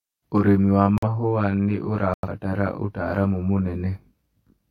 ũrĩmi wa mahũa nĩũrabatara ũtaramu mũnene